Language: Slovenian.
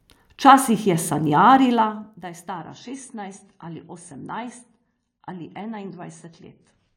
Včasih je sanjarila, da je stara šestnajst ali osemnajst ali enaindvajset let.